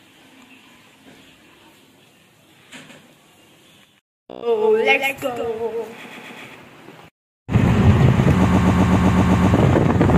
Let's go.